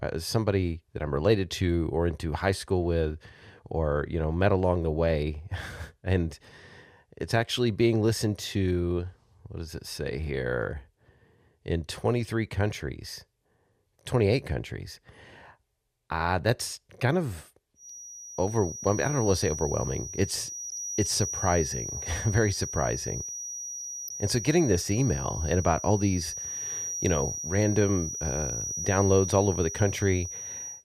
uh, somebody that I'm related to or into high school with or you know met along the way and it's actually being listened to what does it say here in 23 countries 28 countries uh, that's kind of overwhelming i don't want to say overwhelming it's it's surprising very surprising and so getting this email and about all these, you know, random uh, downloads all over the country,